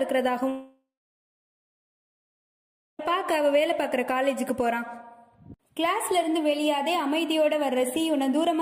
இருக்கிறதாகவும் பார்க்க அவள் வேலை பார்க்குற காலேஜுக்கு போகிறான் கிளாஸ்ல இருந்து வெளியாதே அமைதியோட வர்ற சி உன தூரமா